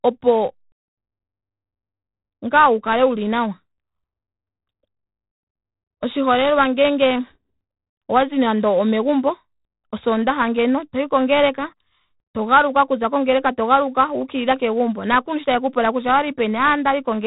opo ngaa wu kale wuli nawa. Oshiholelwa ngele owa zi nando omegumbo osondaaha ngeno. toyi kongeleka. to galuka. to zi kongeleka to galuka wuukilila kegumbo. Naakuluntu sho tayeku pula kutya owali peni. ayee ondali